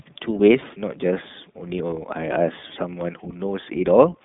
two ways not just only oh I ask someone who knows it all